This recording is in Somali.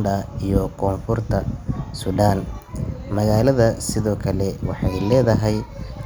iyo Koonfurta Suudaan. Magaalada sidoo kale waxay leedahay